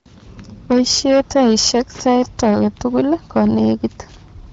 Poishe taishek sait agetugul konegit